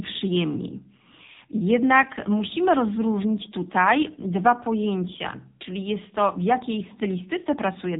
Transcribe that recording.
przyjemniej. Jednak musimy rozróżnić tutaj dwa pojęcia, czyli jest to w jakiej stylistyce pracuje